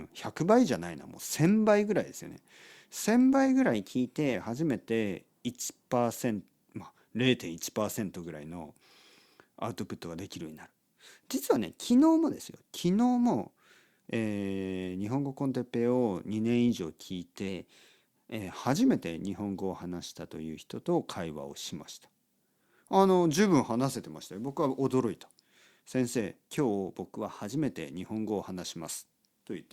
100倍じゃないなもう1,000倍ぐらいですよね。1,000倍ぐらい聞いて初めて1%まあ0.1%ぐらいのアウトプットができるようになる。実はね昨日もですよ昨日も、えー、日本語コンテッペイを2年以上聞いて、えー、初めて日本語を話したという人と会話をしました。あの十分話せてましたよ僕は驚いた「先生今日僕は初めて日本語を話します」と言って